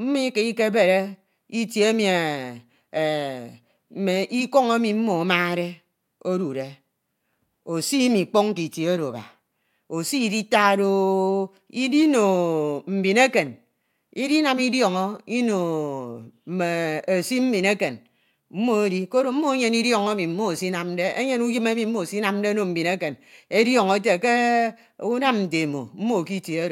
mmo ika ikebere itie emi mme ikọn̄ emi mmo amade edude osi imikpọn̄ke itie oro aba, osi idita do- o, idinam idiono mo mbin eken mmo edi koro mmo idiọn̄ọ mmo esinamde ono mbin eken, e- ohọn̄Jio ete ke unam nte mmo ke itie oro mmo j do, mmo eketa mme ikọn̄ oro ekineyi oro, eta ekineyi oro edi inyun̄ unwana otoyin̄o ndidi ke enyon̄ ukwe ukpọk mmo kied abaij, itie eke mmo ekededu mmo ekeyem itie akuba ọnyun̄ ebed mmo adaha udia, edi esifina ke nkan nnyan enumme ata- utip dmj emyenede mfanish ekeme ndika nkebere edi kudim, mmo esisan̄a k’uchim owu kied ekeme ndinyere iba, ita. ikpo imen idi ofo efehe. koro ubak edid ama onion̄ tutu edid okobo, Atautip esikanen edi ke ikọd edi mme owu etetie. Nyene mfanisi iketip edi kied omobo ata adiwak